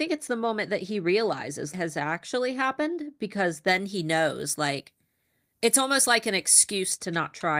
think it's the moment that he realizes has actually happened because then he knows like it's almost like an excuse to not try